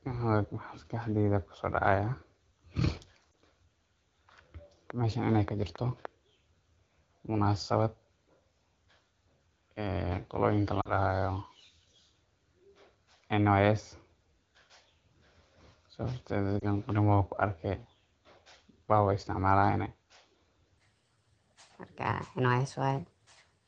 waxa waya waxa maskaxdeyda kuso dacaya meshan inay kajirto munasabad e qoloyinka ladahaayo NYS sababteda ragan Qoryo kumaba arkaya baaw aay isticmalan marka NYS waya [cd]